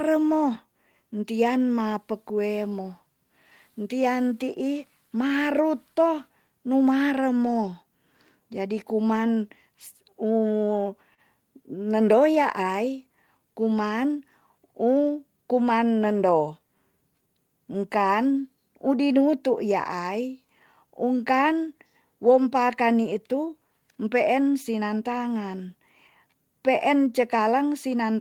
mo ntian ma pekuwe mo. ntian tii marut to nu marem mo jadi kuman ung nendo ya ai kuman ung kuman nendo ung kan udinutu yaai ung kan wo mpakanitu mpeen sinan tangan peen. peen cekalang